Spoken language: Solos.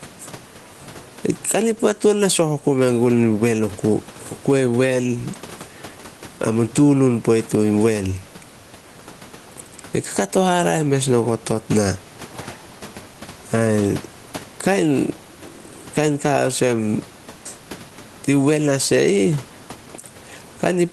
kani poat tuan na soh oku men gui wen oku. Kuo in wen ai mun tunun poit uh in wen. E kakato haraeh mes nogo tot na. Ain kain- kain ka olsem, in wen as e ih, kani